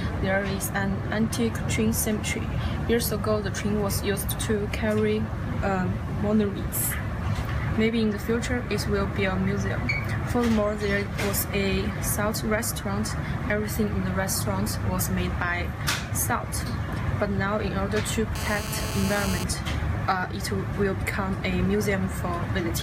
there is an antique train cemetery. Years ago, the train was used to carry um, monoliths. Maybe in the future, it will be a museum. Furthermore, there was a salt restaurant. Everything in the restaurant was made by salt. But now, in order to protect environment, uh, it will become a museum for vanity.